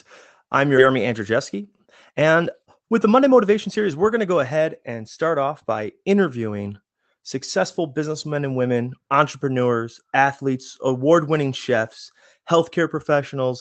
I'm your Jeremy Andrzejewski. And with the Monday Motivation Series, we're going to go ahead and start off by interviewing successful businessmen and women, entrepreneurs, athletes, award winning chefs, healthcare professionals,